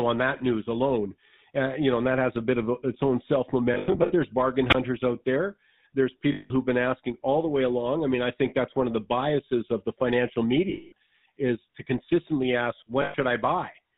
know, on that news alone. Uh, you know, and that has a bit of a, its own self momentum, but there's bargain hunters out there. There's people who've been asking all the way along. I mean, I think that's one of the biases of the financial media is to consistently ask, when should I buy?